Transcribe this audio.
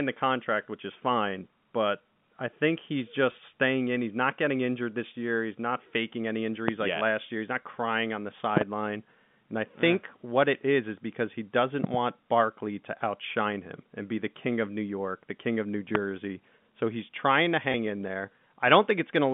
the contract, which is fine, but I think he's just staying in. He's not getting injured this year. He's not faking any injuries like yeah. last year. He's not crying on the sideline. And I think what it is is because he doesn't want Barkley to outshine him and be the king of New York, the king of New Jersey. So he's trying to hang in there. I don't think it's going to